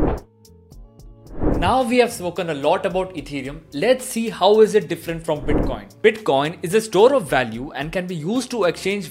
Now we have spoken a lot about Ethereum, let's see how is it different from Bitcoin. Bitcoin is a store of value and can be used to exchange